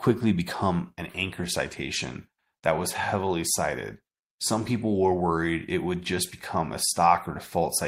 quickly become an anchor citation that was heavily cited. Some people were worried it would just become a stock or default